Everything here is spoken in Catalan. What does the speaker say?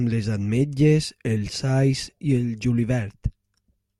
amb les ametlles, els alls i el julivert.